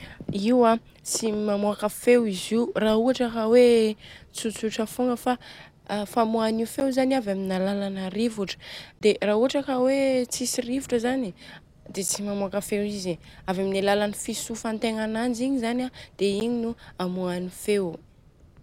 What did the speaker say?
Io an ts mamôka feo izy io raha ohatra ka hoe tsotsotra fogna fa famohan'io feo zany an avy amin'ny alalana rivotra, dia raha ohatra ka hoe tsisy rivotra zany dia tsy mamoaka feo izy, avy amin'ny alalan'ny fitsofantegna ananjy igny zany an dia igny no amoahany feo.